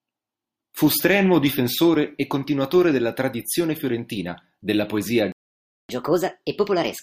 Fu strenuo difensore e continuatore della tradizione fiorentina della poesia giocosa e popolaresca.